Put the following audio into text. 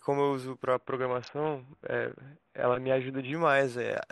como eu uso pra programação, é, ela me ajuda demais, é.